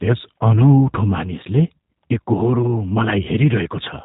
त्यस अनौठो मानिसले एकोहोरो मलाई हेरिरहेको छ।